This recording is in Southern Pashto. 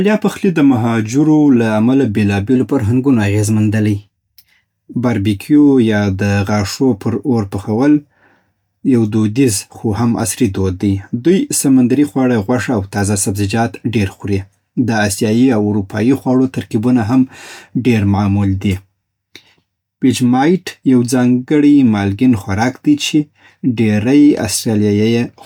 پخلی د مهاجرو له امله بېلابېلو فرهنګونو اغېز منل. باربیکیو یا د غاښو پر اور پخول، یو دودیز خو هم عصري دود دی. دوی سمندري خواړه، غوښه او تازه سبزي‌جات ډېر خوري. د آسیايي او اروپايي خواړو ترکیبونه هم ډېر معمول دي. ویجیمایټ یو ځانګړی مالګین خوراک دی، چې ډېری استرالیایان یې